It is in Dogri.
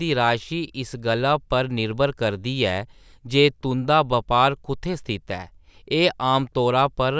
दी राशी इस गल्ला पर निरभर करदी ऐ जे तुंʼदा बपार कुत्थैं स्थित ऐ, एह्‌‌ आमतौरे पर